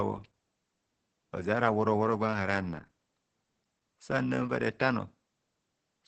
bho ozara woro woro gwa nghananna sanna va retan